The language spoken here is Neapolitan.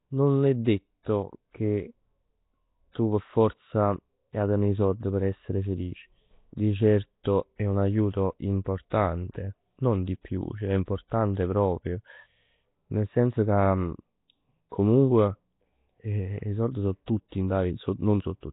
Nun è detto che tu p' forza 'e 'a tenè 'e sord p' essere felic. Di certo è un aiuto importante, non di più. Ceh importante proprio. Nel senso ca comunque 'e sord so tutt dint 'a vita. Ceh non so tutt